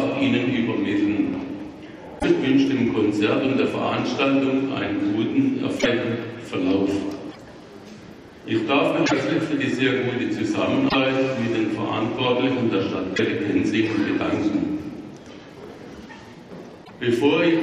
Ihnen übermitteln. Bobet wünscht dem Konzert und der Veranstaltung einen guten, erfolgreichen Verlauf. Ich darf mich herzlich die sehr gute Zusammenarbeit mit den Verantwortlichen der Stadtkapelle Kensington bedanken. Bevor ich